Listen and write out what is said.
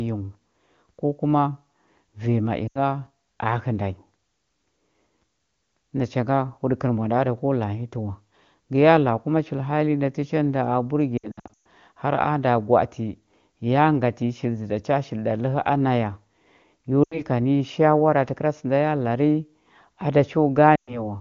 yiying wa ko kuma vanya ma i nga hənda nyi nacha nga huɗəkər mbwa da a da ko la a nyi ə wa ngə la a kuma chul hali nyi nda tə cha nə nda a burge ɗa har a nda gwa atə ya ngatə nyi shili dzə ɗa cha shili ɗa ləhə na ya yo rika nə nyi shawara təkəra ə nda ya lari a cho gane wa,